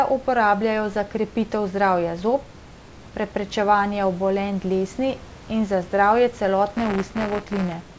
uporabljajo za krepitev zdravja zob, preprečevanje obolenj dlesni in za zdravje celotne ustne votline.